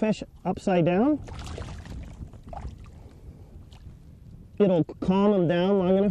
fish upside down, it'll calm them down long enough